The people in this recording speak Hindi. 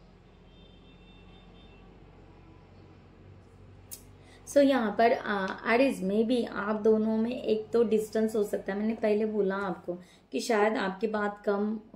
सो so, यहाँ पर आरिज मे भी आप दोनों में एक तो डिस्टेंस हो सकता है मैंने पहले बोला आपको कि शायद आपकी बात कम